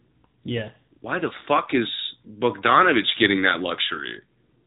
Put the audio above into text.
Yeah. Why the fuck is Bogdanovich getting that luxury?